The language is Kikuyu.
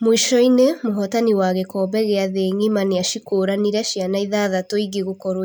Mũico-inĩ mũhotani wa gikombe gĩa thĩ ng'ima nĩacikũranire ciana ithathatũ ingĩ gũkorwo